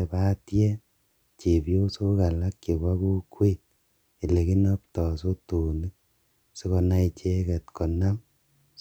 batiem chebiosok alak chebo kokwet elekinopto sotonik sikonai icheket konab